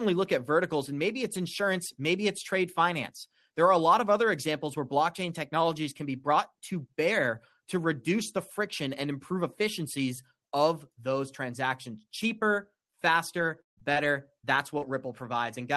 look at verticals, and maybe it's insurance, maybe it's trade finance. There are a lot of other examples where blockchain technologies can be brought to bear to reduce the friction and improve efficiencies of those transactions. Cheaper, faster, better. That's what Ripple provides. And